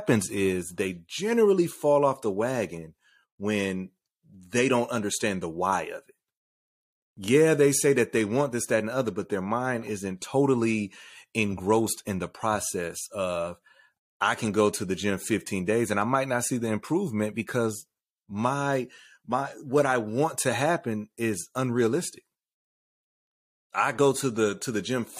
happens is they generally fall off the wagon when they don't understand the why of it yeah, they say that they want this, that, and other, but their mind isn't totally engrossed in the process of I can go to the gym 15 days and I might not see the improvement because my my what I want to happen is unrealistic. I go to the to the gym